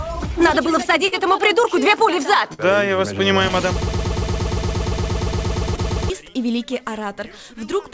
Надо было всадить этому придурку две пули в зад. Да, я вас понимаю, мадам. юрист и великий оратор, вдруг